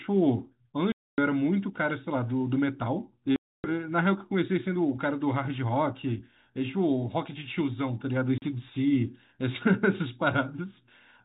tipo, Antes eu era muito cara, sei lá, do, do metal. E, eh, na real que eu comecei sendo o cara do hard rock, é tipo o rock de tiozão, tá ligado? AC/DC, essa- essas paradas.